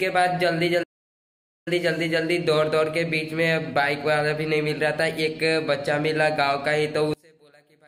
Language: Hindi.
बाद जल्दी जल्दी जल्दी जल्दी दौड़ दौड़ के बीच में बाइक वाला भी नहीं मिल रहा था एक बच्चा मिला गांव का ही तो उसे बोला कि भाई एकेडमी के